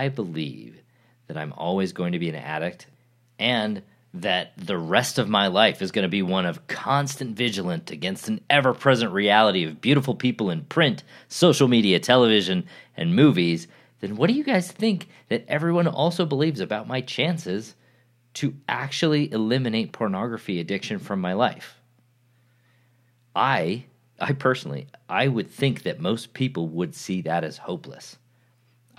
believe that I'm always going to be an addict and that the rest of my life is going to be one of constant vigilance against an ever present reality of beautiful people in print, social media, television, and movies, then what do you guys think that everyone also believes about my chances to actually eliminate pornography addiction from my life? I, I personally, I would think that most people would see that as hopeless.